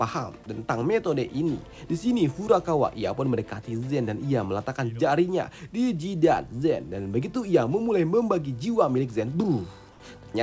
paham tentang metode ini. Di sini Furakawa ia pun mendekati Zen dan ia meletakkan jarinya di jidat Zen dan begitu ia memulai membagi jiwa milik Zen. Bruh,